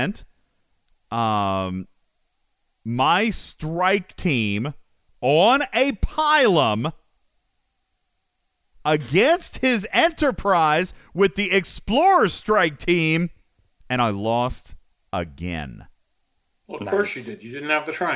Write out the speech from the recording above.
um, my strike team on a Pilum against his enterprise with the Explorer strike team, and I lost again. Well, of nice. course you did. You didn't have the triangle.